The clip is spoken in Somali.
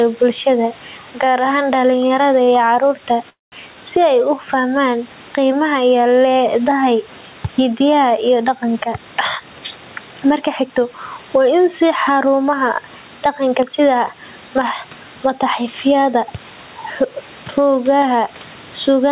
bulshada, gaar ahaan dhalinyarada iyo carruurta, si ay u fahmaan qiimaha ay leedahay hiddaha iyo dhaqanka. Marka xigta, waa in xarumaha dhaqanka sida matxafyada, rugaha suugaanta,